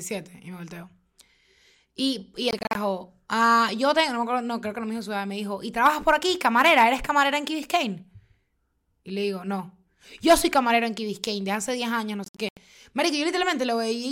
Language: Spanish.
27 y me volteo. Y, el carajo, ah, yo tengo, no, me acuerdo, no creo que no me dijo su edad, me dijo, ¿y trabajas por aquí, camarera? ¿Eres camarera en Key Kane. Y le digo, no. Yo soy camarero en Key Biscayne de hace 10 años, no sé qué. Marica, yo literalmente lo veía